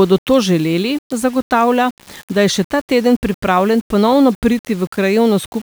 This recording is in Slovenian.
bodo to želeli, zagotavlja, da je še ta teden pripravljen ponovno priti v krajevno